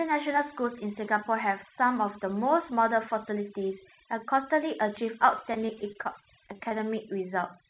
international schools in Singapore have some of the most modern facilities and consistently achieve outstanding academic results